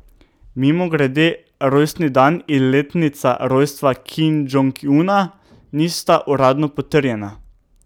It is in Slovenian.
Mimogrede, rojstni dan in letnica rojstva Kim Džong Una nista uradno potrjena.